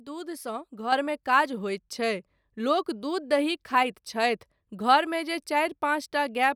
दूधसँ घरमे काज होइत छै, लोक दूध दही खाइत छथि, घरमे जे चारि पाँच टा गाय